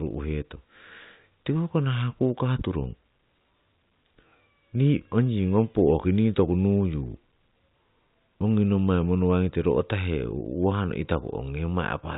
poru'hetong. Tiko hoko nahah kukah turong, nii ongi ngong pooki toku nuyu, ongi nommai monowang ngite ro'tahe huhewamo itaku ongi hapari